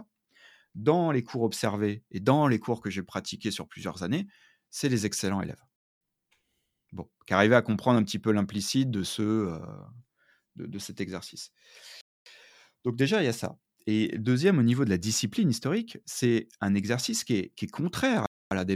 dans les cours observés et dans les cours que j'ai pratiqués sur plusieurs années, c'est les excellents élèves. Bon, qu'arriver à comprendre un petit peu l'implicite de, ce, euh, de, cet exercice. Donc déjà, il y a ça. Et deuxième, au niveau de la discipline historique, c'est un exercice qui est, qui est, contraire à la